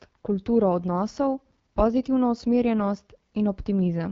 kulturo odnosov, pozitivno usmerjenost in optimizem.